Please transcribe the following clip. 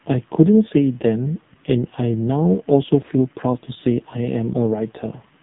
I couldn't say IT then and I now also feel proud to say I am A writer